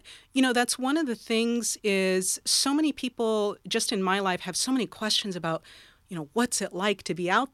you know, that's one of the things is so many people just in my life have so many questions about you know what's it like to be out